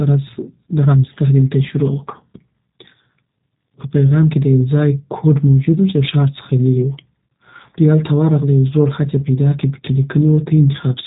رمز تحلیل ته یی شروع وکړه. په پیغام کښې د یوه ځای کوډ موجود و، چې د ښار څخه لری وو دوی چی هلته ورغله یو زوړ خط یی پیدا کړ چې لیکلي و: "ته انتخاب